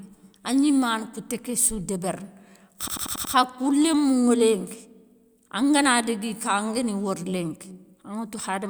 agnimani kouté késsou débérini, kha kou lémounŋa linki, angana dégui ka angani wori linki, anŋa tou khadama